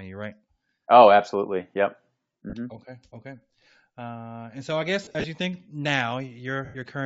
on you right oh absolutely yep mm-hmm. okay okay uh, and so i guess as you think now your your current